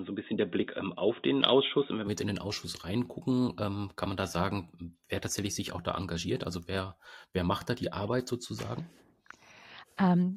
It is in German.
so ein bisschen der Blick ähm, auf den Ausschuss. Und wenn wir jetzt in den Ausschuss reingucken, ähm, kann man da sagen, wer tatsächlich sich auch da engagiert? Also wer, wer macht da die Arbeit sozusagen? Ähm,